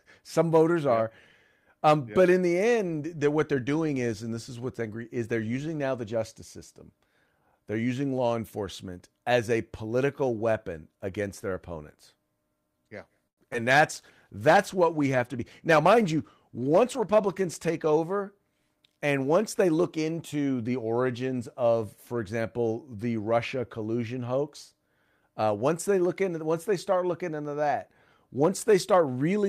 Some voters yeah. are. Um, But in the end, that what they're doing is, and this is what's angry, is they're using now the justice system. They're using law enforcement as a political weapon against their opponents. Yeah, and that's that's what we have to be. Now, mind you, once Republicans take over, and once they look into the origins of, for example, the Russia collusion hoax, uh, once they look into, once they start looking into that, once they start really